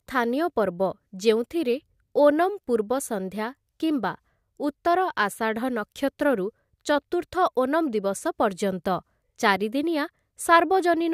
ସ୍ଥାନୀୟ ପର୍ବ ଯେଉଁଥିରେ ଓନମ୍ ପୂର୍ବ ସନ୍ଧ୍ୟା କିମ୍ବା ଉତ୍ତର ଆଷାଢ଼ ନକ୍ଷତ୍ରରୁ ଚତୁର୍ଥ ଓଣମ୍ ଦିବସ ପର୍ଯ୍ୟନ୍ତ ଚାରିଦିନିଆ ସାର୍ବଜନୀନ